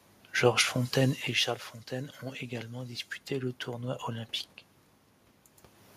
Georges Fontaine et Charles Fonteyne ont également disputé le tournoi olympique.